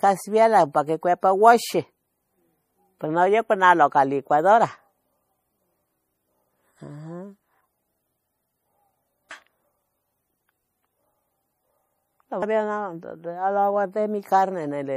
casviela opa quicuipatiu uaxeh pero non yopanoca ica licuadora, ajan todavía no ya lo guarde mi carne en